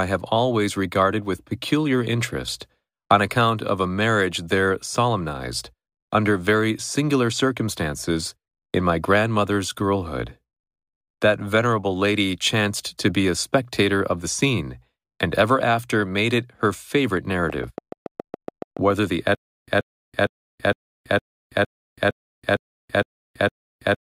have always regarded with peculiar interest on account of a marriage there solemnized, under very singular circumstances, in my grandmother's girlhood. That venerable lady chanced to be a spectator of the scene, and ever after made it her favorite narrative. Whether the